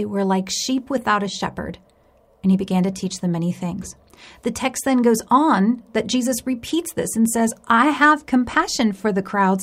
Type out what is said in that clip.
were like sheep without a shepherd. And he began to teach them many things. The text then goes on that Jesus repeats this and says, I have compassion for the crowds